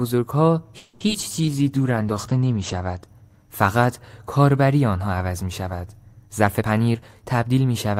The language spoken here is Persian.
بزرگ ها هیچ چیزی دور انداخته نمی شود فقط کاربری آنها عوض می شود ظرف پنیر تبدیل می شود